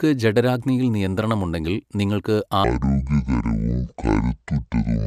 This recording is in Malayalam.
ജഠരാഗ്നിയിൽ നിയന്ത്രണം ഉണ്ടെങ്കിൽ നിങ്ങൾക്ക് ആരോഗ്യകരവും കരുത്തുറ്റതുമായ